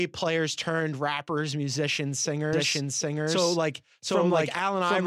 players turned rappers, musicians, singers. So like from like Allen